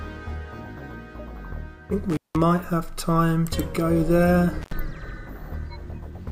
I think might have time to go there.